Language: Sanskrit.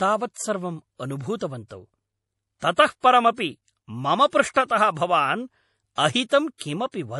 एतावत् सर्वम् अनुभूतवन्तौ, ततः परमपि मम पृष्ठतः भवान् अहितं किमपि